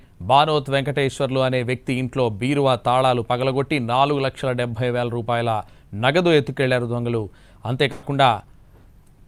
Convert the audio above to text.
బానోత్ వెంకటేశ్వర్లు అనే వ్యక్తి ఇంట్లో బీరువా తాళాలు పగలగొట్టి నాలుగు లక్షల డెబ్బై వేల రూపాయల నగదు ఎత్తుకెళ్లారు దొంగలు అంతేకాకుండా